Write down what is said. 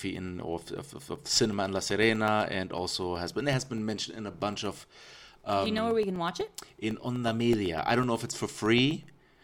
in of, of, of, Cinema in La Serena, and also has been has been mentioned in a bunch of. Um, Do you know um, where we can watch it? In Onda Media. I don't know if it's for free